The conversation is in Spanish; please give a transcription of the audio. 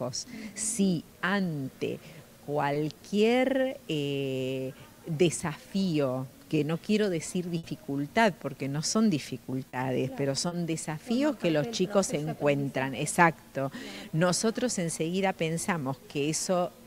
Si ante cualquier eh, desafío, que no quiero decir dificultad, porque no son dificultades, pero son desafíos que los chicos encuentran, exacto. Nosotros enseguida pensamos que eso